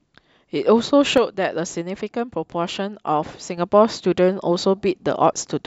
it also showed that a significant proportion of Singapore students also beat the odds to